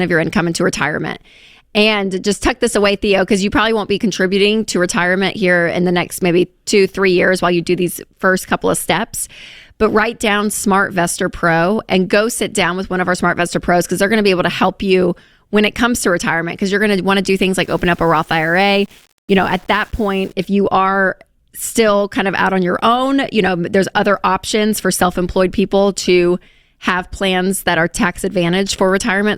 of your income into retirement. And just tuck this away, Theo, because you probably won't be contributing to retirement here in the next maybe two, three years while you do these first couple of steps. But write down Smart Pro and go sit down with one of our Smart Pros because they're going to be able to help you when it comes to retirement because you're going to want to do things like open up a Roth IRA. You know, at that point, if you are still kind of out on your own, you know, there's other options for self employed people to have plans that are tax advantage for retirement.